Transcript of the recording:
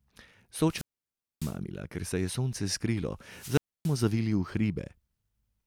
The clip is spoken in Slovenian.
Soča premamila, ker se je sonce skrilo, zavili v hribe.